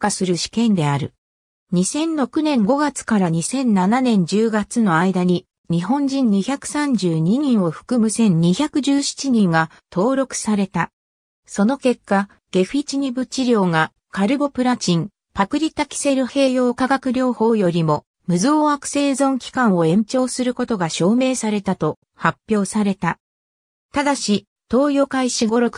価する試験である。2006年5月から2007年10月の間に、日本人232人を含む1217人が登録された。その結果、ゲフィチニブ治療がカルボプラチン、パクリタキセル併用化学療法よりも無増悪生存期間を延長することが証明されたと発表された。ただし、投与開始5、6